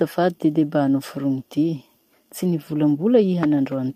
zafady ty debat noforogny ty: tsy nivolambola iha nandroany